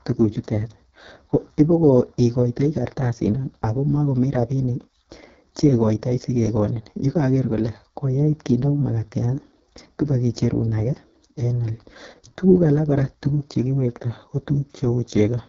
tuguchutet ih ko ibokoikotai kartasit non agomagomi rabinik chekoitai sigegonin , yegager kole koyait kit neuu magatiat ih kibakicherun ake en . Tuguk alak kora chegiwekta ko tuguk cheuu chego.